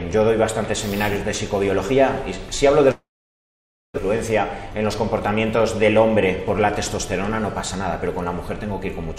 yo doy bastantes seminarios de psicobiología y si hablo del influencia en los comportamientos del hombre por la testosterona no pasa nada, pero con la mujer tengo que ir con